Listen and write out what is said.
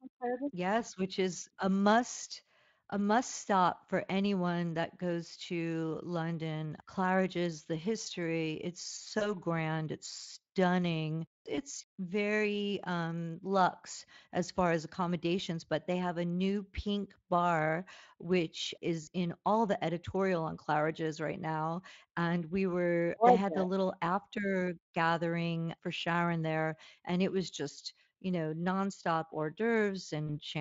called? Claridge's? Yes, which is a must a must stop for anyone that goes to London. Claridge's The History, it's so grand, it's stunning. It's very um, luxe as far as accommodations, but they have a new pink bar, which is in all the editorial on Claridge's right now. And we were, I had the little after gathering for Sharon there, and it was just you know, nonstop hors d'oeuvres and